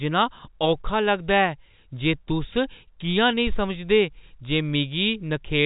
औखा लगदा ऐ जे तुस किʼयां नेईं समझदे जे मिगी नखेड़ने